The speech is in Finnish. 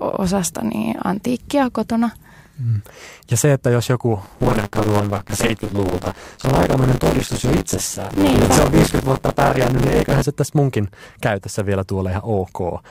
osasta niin antiikkia kotona. Mm. Ja se, että jos joku huonekalu on vaikka 70-luvulta, se on aikamoinen todistus jo itsessään. Niinpä. Että se on 50 vuotta pärjännyt, niin eiköhän se tässä munkin käytössä vielä tuolla ihan ok.